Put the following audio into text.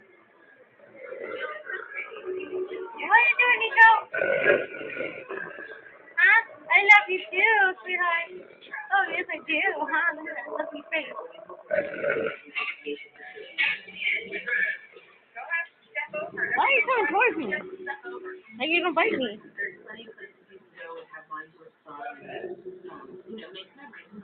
are you doing, Nico? Huh? I love you too, sweetheart. Oh, yes, I do, huh? Look at that lovely face. Why are you coming towards me? are you gonna bite me. There's plenty of places you can go and have fun.